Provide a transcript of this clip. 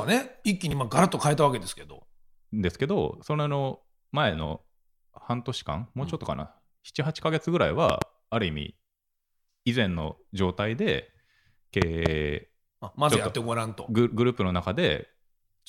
はね一気にまあガラッと変えたわけですけどですけどその前の半年間もうちょっとかな、うん、78か月ぐらいはある意味以前の状態で経営まずやってごらんとグループの中でち